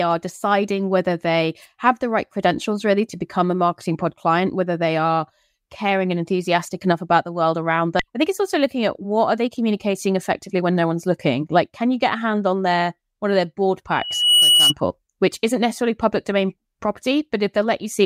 are deciding whether they have the right credentials really to become a marketing pod client whether they are caring and enthusiastic enough about the world around them i think it's also looking at what are they communicating effectively when no one's looking like can you get a hand on their one of their board packs for example which isn't necessarily public domain property but if they'll let you see